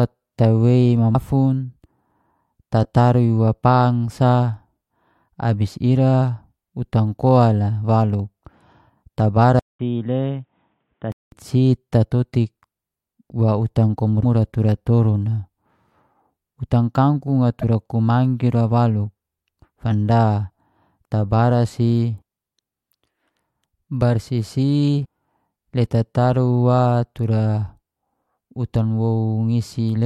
tawei mamafun, tataru wa pang sa abis ira utan a kol walu tabaras ile tasit-sit tatotik wa utan komor-komor a tura torung a, utan kangkung a tur kunggi ra waluk fanda tabaras i barsisi le tataru wa tura utan woun isi